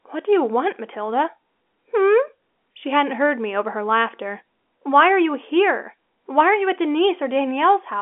"What do you want, Matilda?" She hadn't heard me over her laughter. "Why are you here? Why aren't you at Denise or Danielle's